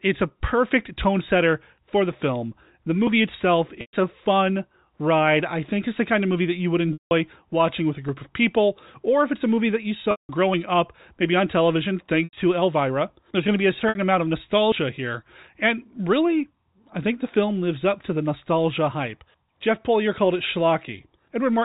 it's a perfect tone setter for the film. The movie itself, it's a fun ride. I think it's the kind of movie that you would enjoy watching with a group of people, or if it's a movie that you saw growing up, maybe on television, thanks to Elvira. There's going to be a certain amount of nostalgia here. And really, I think the film lives up to the nostalgia hype. Jeff Polier called it schlocky. Edward Martin